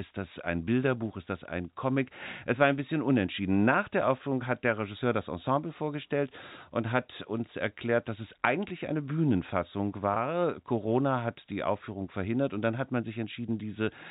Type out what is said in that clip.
ist das ein Bilderbuch, ist das ein Comic. Es war ein bisschen unentschieden. Nach der Aufführung hat der Regisseur das Ensemble vorgestellt und hat uns erklärt, dass es eigentlich eine Bühnenfassung war. Corona hat die Aufführung verhindert und dann hat man sich entschieden, diese